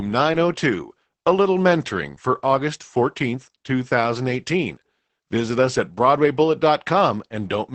902, A Little Mentoring for August 14th, 2018. Visit us at BroadwayBullet.com and don't